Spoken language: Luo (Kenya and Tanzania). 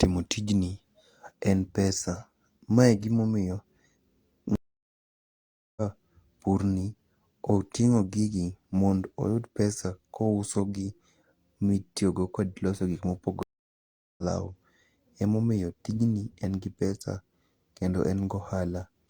timo tijni en pesa. Mae e gimomiyo purni oting'o gigi mond oyud pesa kousogi mitiyogo kod loso gik mopogore law. Omomiyo tijni en gi pesa kendo en gi ohala